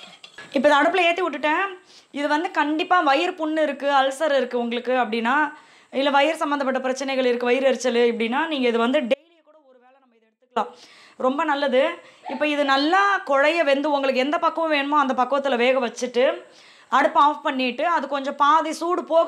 பார்ப்போம் இப்போ இதை அடுப்பில் ஏற்றி விட்டுட்டேன் இது வந்து கண்டிப்பாக வயிறு புண்ணு இருக்குது அல்சர் இருக்குது உங்களுக்கு அப்படின்னா இல்லை வயிறு சம்மந்தப்பட்ட பிரச்சனைகள் இருக்குது வயிறு எரிச்சல் இப்படின்னா நீங்கள் இது வந்து எடுத்துக்கலாம் ரொம்ப நல்லது இப்போ இது நல்லா குழைய வெந்து உங்களுக்கு எந்த பக்குவம் வேணுமோ அந்த பக்குவத்தில் வேக வச்சுட்டு அடுப்பை ஆஃப் பண்ணிவிட்டு அது கொஞ்சம் பாதி சூடு